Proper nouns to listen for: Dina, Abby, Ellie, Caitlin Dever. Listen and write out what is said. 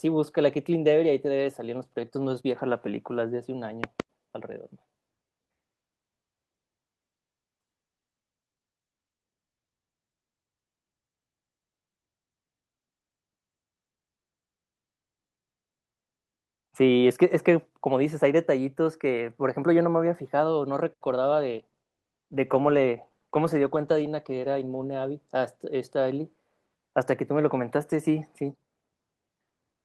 busca la Kathleen Devery y ahí te debe salir en los proyectos. No es vieja la película, es de hace un año alrededor. Sí, es que, es que como dices, hay detallitos que, por ejemplo, yo no me había fijado, no recordaba de, de cómo le, cómo se dio cuenta Dina que era inmune a Abby, a esta, esta Ellie. Hasta que tú me lo comentaste, sí, sí.